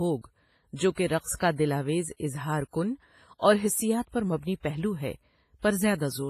بھوَگ جو کہ رقص کا دلآویز، اظہار کُن اور حسیات پر مبنی پہلو ہے، پر زیادہ زور